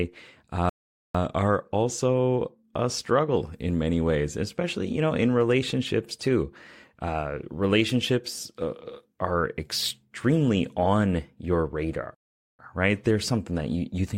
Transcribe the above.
uh, are also a struggle in many ways, especially, you know, in relationships too. Uh, relationships uh, are extremely on your radar, right? There's something that you, you think